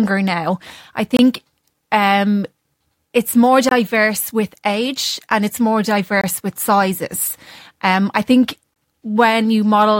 now. I think um, it's more diverse with age and it's more diverse with sizes. Um, I think when you modeled